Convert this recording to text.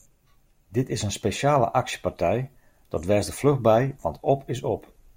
Dit is in spesjale aksjepartij, dat wês der fluch by want op is op!